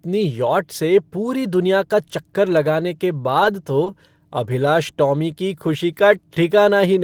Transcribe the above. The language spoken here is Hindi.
अपनी यॉट से पूरी दुनिया का चक्कर लगाने के बाद तो अभिलाष टॉमी की खुशी का ठिकाना ही